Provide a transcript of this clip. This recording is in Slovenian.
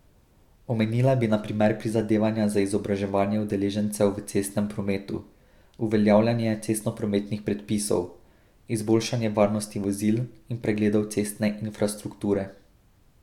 Omenila bi na primer prizadevanja za izobraževanje udeležencev v cestnem prometu, uveljavljanje cestnoprometnih predpisov, izboljšanje varnosti vozil in pregledov cestne infrastrukture.